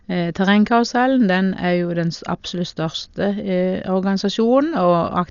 Terrengkarusellen, den er jo den s absolutt største organisasjonen og